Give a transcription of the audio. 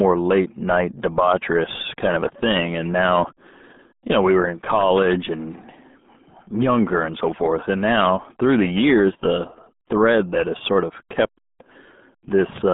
more late night debaucherous kind of a thing. And now, you know, we were in college and younger and so forth. And now, through the years, the thread that has sort of kept this